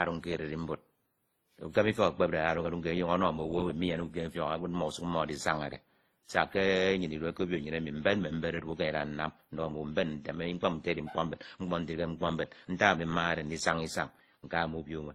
odun ke ererimbot. ukem ifiok oro ekpepde ada oduñ ọnyuñ ada ọnọ mm’owu minyeneke ukem ifiok oro. awud mmo usuñ isañade siak ke nnyin idude ke obio. Nnyin emi mbed mme mbed odu ekeme ndida nnam ndọho mm’owu mbed nfem. mkpo ntem edi mkpo nfem edi mkpo ntem edi mkpo mbed. mkpo nfem idihe mkpọ mbed. Ntak ami mmade ndisana isañ nka mme ebi owo